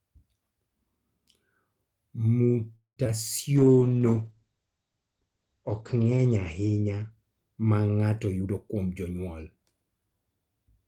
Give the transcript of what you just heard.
Mutasionno ok ng�eny ahinya ma ng�ato yudo kuom jonyuol.